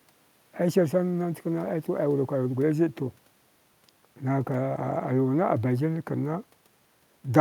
aya sirsaninna chkana aito ai dawura warwiwud gole zya to nghaka aluwana abazil kanna dad